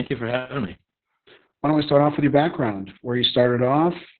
you for having me. Why don't we start off with your background, where you started off,